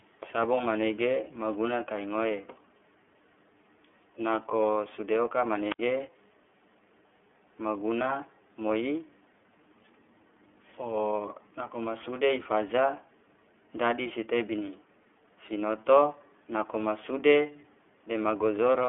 sabong mane ma guna kai ngoe nako sude oka manege ma guna moi o nako ma sude i faja dadi isi tebini sinoto nako ma sude dema gojoro